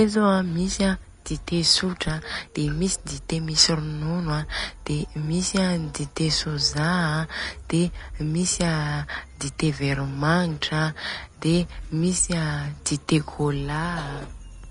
zô an, de misy dite tsotra an de misy dite misy ronono an de misy an dite sôza an, de misy a dite veromagnitra an, de misy a dite côla a.